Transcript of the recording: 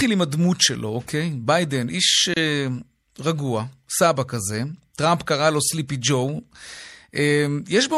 עם הדמות שלו, אוקיי? ביידן, איש אה, רגוע, סבא כזה, טראמפ קרא לו סליפי ג'ו. אה, יש בו